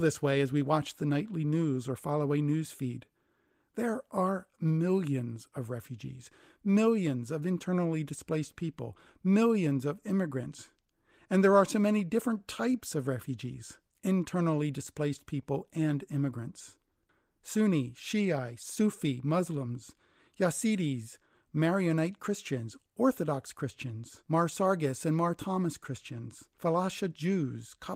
this way as we watch the nightly news or follow a news feed. There are millions of refugees, millions of internally displaced people, millions of immigrants. And there are so many different types of refugees internally displaced people and immigrants. Sunni, Shiite, Sufi, Muslims, Yazidis, Maronite Christians, Orthodox Christians, Mar Sargis and Mar Thomas Christians, Falasha Jews,